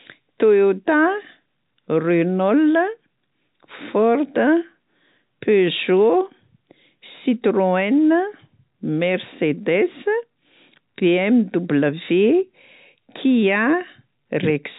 Toyota, Renault, Ford, Peugeot, Citroën, Mercedes, BMW, Kia,